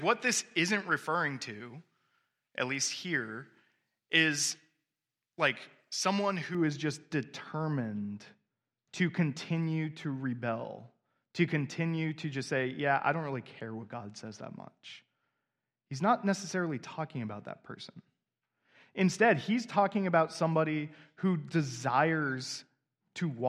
what this isn't referring to, at least here, is like someone who is just determined to continue to rebel, to continue to just say, Yeah, I don't really care what God says that much. He's not necessarily talking about that person. Instead, he's talking about somebody who desires to